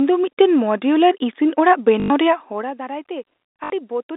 ᱤᱧ ᱫᱚ ᱢᱤᱫᱴᱟᱝ ᱢᱚᱰᱤᱭᱩᱞᱟᱨ ᱤᱥᱤᱱ ᱚᱲᱟᱜ ᱵᱮᱱᱟᱣ ᱨᱮᱭᱟᱜ ᱦᱚᱨᱟ ᱫᱟᱨᱟᱭᱛᱮ ᱟᱹᱰᱤ ᱵᱚᱛᱚᱨᱤᱧ